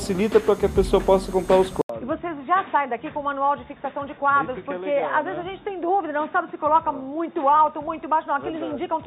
facilita para que a pessoa possa comprar os quadros. E vocês já saem daqui com o manual de fixação de quadros, é porque é legal, às né? vezes a gente tem dúvida, não sabe se coloca muito alto, muito baixo. Não, aqui eles indicam